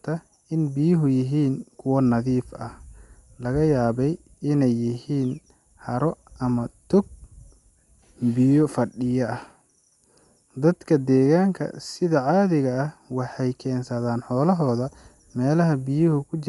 in biyuhu yihiin kuwo nadiif ah, laga yaabee inay yihiin haro ama tog biyo fadhiya ah. Dadka deegaanka sida caadiga ah waxay keensadaan xoolahooda meelaha biyuhu ku